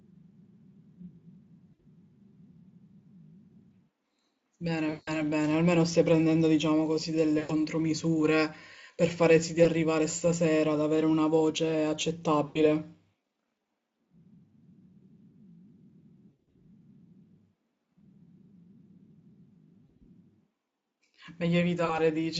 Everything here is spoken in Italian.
Bene, bene, almeno stai prendendo, diciamo così, delle contromisure per fare sì di arrivare stasera ad avere una voce accettabile. Meglio evitare, dici.